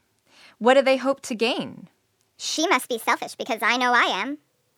What do they hope to gain? She must be selfish because I know I am.